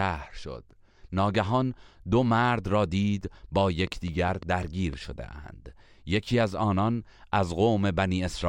شهر شد ناگهان دو مرد را دید با یکدیگر درگیر شده اند. یکی از آنان از قوم بنی